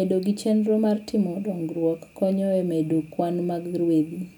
Bedo gi chenro mar timo dongruok konyo e medo kwan mag ruedhi.